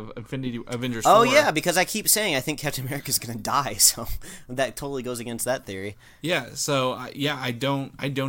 of Infinity Avengers. Oh yeah, because I keep saying I think Captain America is going to die, so that totally goes against that theory. Yeah, so uh, yeah, I don't I don't